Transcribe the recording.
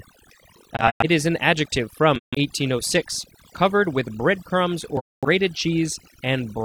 Uh, it is an adjective from 1806, covered with breadcrumbs or grated cheese and